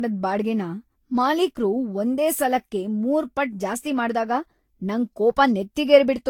ಬಾಡ್ಗೆನ ಮಾಲೀಕ್ರು ಒಂದೇ ಸಲಕ್ಕೆ ಮೂರ್ ಪಟ್ಟ್ ಜಾಸ್ತಿ ಮಾಡ್ದಾಗ ನಂಗ್ ಕೋಪ ನೆತ್ತಿಗೇರ್ಬಿಡ್ತು.